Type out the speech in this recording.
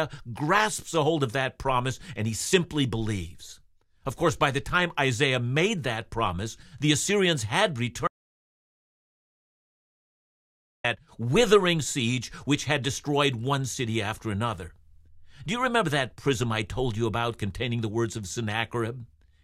grasps a hold of that promise and he simply believes. Of course, by the time Isaiah made that promise, the Assyrians had returned that withering siege which had destroyed one city after another. Do you remember that prism I told you about containing the words of Sennacherib?